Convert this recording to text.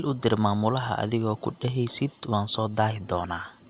u dir maamulaha adigoo ku daheysid waan soo dahi doona